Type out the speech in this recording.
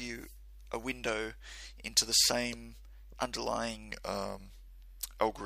you a window into the same underlying um,